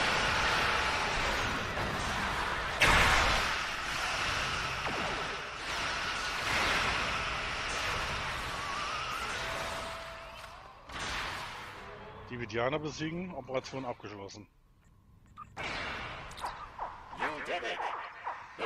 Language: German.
Ibidianer besiegen. Operation abgeschlossen. You did it! The